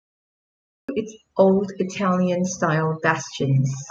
old Italian-style bastions.